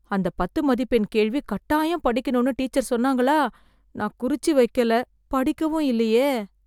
அந்த பத்து மதிப்பெண் கேள்வி கட்டாயம் படிக்கணும்னு டீச்சர் சொன்னாங்களா? நான் குறிச்சு வைக்கல, படிக்கவும் இல்லையே.